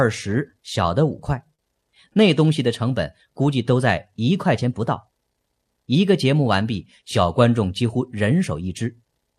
十，小的五块，那东西的成本估计都在一块钱不到。一个节目完毕，小观众几乎人手一支。